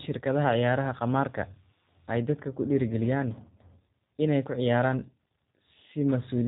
shirkadaha ciyaaraha khamaarka ay dadka ku dhiirrigelinayaan inay ku ciyaaraan si mas'uuliyad